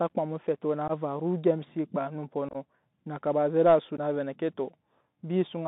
kpam omfɛtɔ na varu egya embi se kpa onumpɔ naka ba ze ede asu na vɛ tɔ embi sunŋ